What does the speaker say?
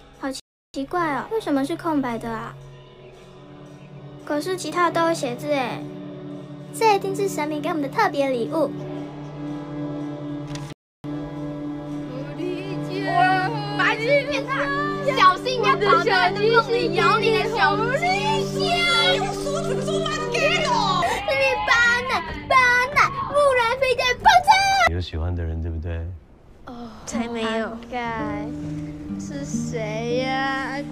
好奇怪哦，为什么是空白的啊？可是其他的都有写字哎。这一定是神明给我们的特别礼物。小心，你的小鸡咬你的小鸡。哎，我梳子梳毛给我。是 b a n 飞的包车。有喜欢的人，对不对？哦，才没有。盖是谁呀？阿